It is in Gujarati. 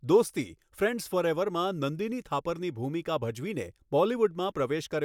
'દોસ્તીઃ ફ્રેન્ડ્સ ફોરએવર'માં નંદિની થાપરની ભૂમિકા ભજવીને બોલિવૂડમાં પ્રવેશ કર્યો